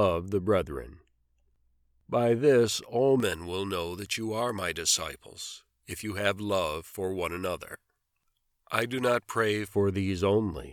Love the brethren. By this all men will know that you are my disciples, if you have love for one another. I do not pray for these only,